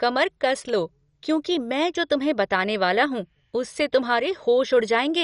कमर कस लो, क्योंकि मैं जो तुम्हें बताने वाला हूँ उससे तुम्हारे होश उड़ जाएंगे।